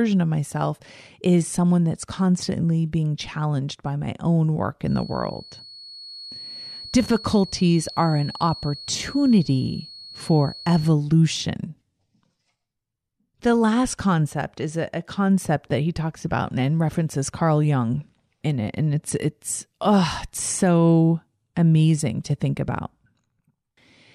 version of myself is someone that's constantly being challenged by my own work in the world. Difficulties are an opportunity for evolution. The last concept is a, a concept that he talks about and references Carl Jung in it. And it's, it's, oh, it's so amazing to think about.